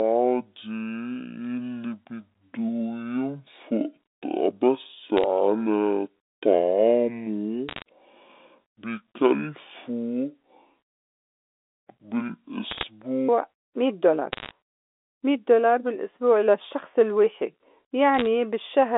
العادي يلّي بدّو ينفق بس على طعامو بي كلفو بالأسبوع ميت دولار ميت دولار بالأسبوع للشّخص الواحد يعني بالشّهر